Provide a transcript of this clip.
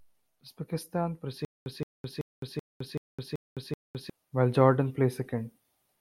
Uzbekistan precedes while Jordan placed second.